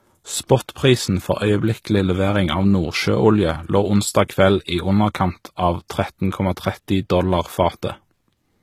Spot-prisen for øyeblikkelig levering av nordsjøolje lå onsdag kveld i underkant av 13,30 dollar fatet.